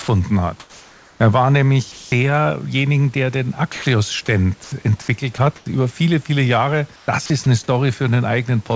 erfunden hat. Er war nämlich derjenige, der den Axios-Stand entwickelt hat über viele, viele Jahre. Das ist eine Story für einen eigenen